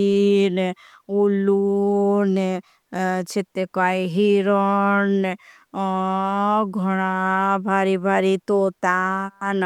जुडिया। ओलून छेते काई हीरन घणा भारी भारी तोतान